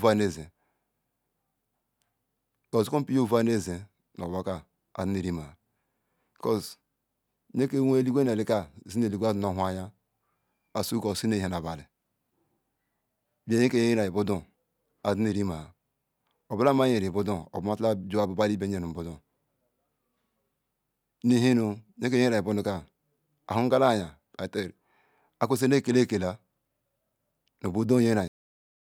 avah neze, osi ku mpay yor voah neze becase ye ki wege eleg we pu eh ku si nu elegive a su la ahu anayes, asuku ga un esisi un abade bu yeke nyera budu azi unrima obula ma yoru budu obulamasi ja wa badu ibe nye rim budu eh un nge ki nyeri budu ka ahugala anaya akusivu na kita Kela hl banks ongerem